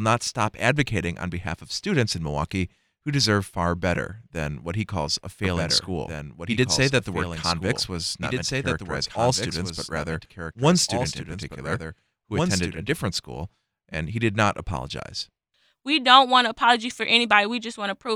not stop advocating on behalf of students in Milwaukee who deserve far better than what he calls a failing school. He did say that the word convicts was not meant to characterize all students, but rather one student in particular who attended a different school, and he did not apologize. We don't want an apology for anybody. We just want to prove